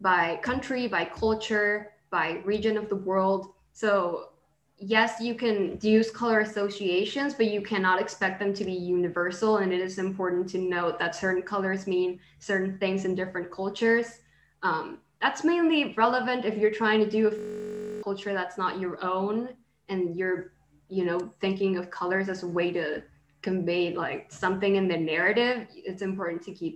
by country, by culture, by region of the world. So yes, you can use color associations, but you cannot expect them to be universal. And it is important to note that certain colors mean certain things in different cultures. Um, that's mainly relevant if you're trying to do a film culture that's not your own and you're, you know, thinking of colors as a way to convey like something in the narrative. It's important to keep